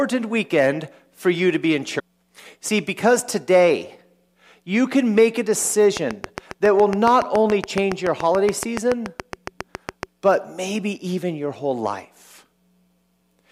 weekend for you to be in church. See, because today you can make a decision that will not only change your holiday season, but maybe even your whole life.